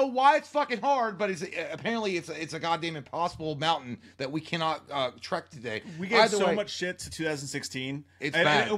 why it's fucking hard, but it's apparently it's a, it's a goddamn impossible mountain that we cannot uh, trek today. We gave Either so way, much shit to 2016. It's and, bad. And it